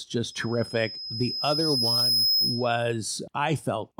just terrific. The other one was, I felt,